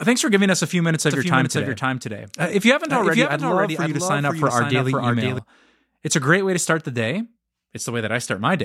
Thanks for giving us a few minutes of your time today. Uh, if you haven't already, I'd love for you to sign up for our daily email. It's a great way to start the day. It's the way that I start my